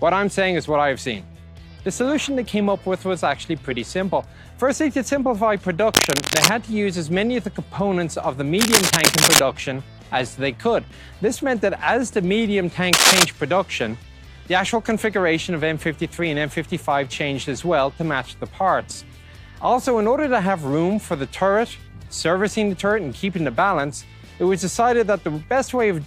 What I'm saying is what I have seen. The solution they came up with was actually pretty simple. Firstly, to simplify production, they had to use as many of the components of the medium tank in production as they could. This meant that as the medium tank changed production, the actual configuration of M53 and M55 changed as well to match the parts. Also, in order to have room for the turret, servicing the turret and keeping the balance, it was decided that the best way of